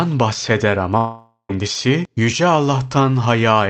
bahseder ama kendisi yüce Allah'tan haya